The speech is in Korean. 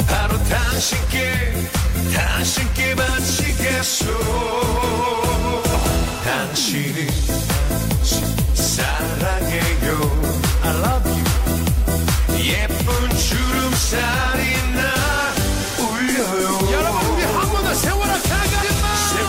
바로 당신께 당신께 바치겠소 당신이